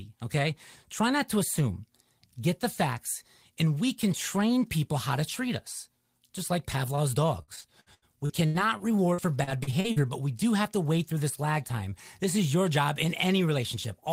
okay? Try not to assume. Get the facts, and we can train people how to treat us, just like Pavlov's dogs. We cannot reward for bad behavior, but we do have to wait through this lag time. This is your job in any relationship.